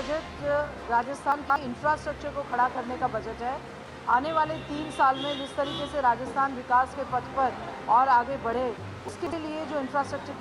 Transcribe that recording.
budget Rajasthan के infrastructure को खड़ा करने का बजट है आने वाले तीन साल में जिस तरीके से राजस्थान विकास के पथ पर और आगे बढ़े उसके लिए जो इंफ्रास्ट्रक्चर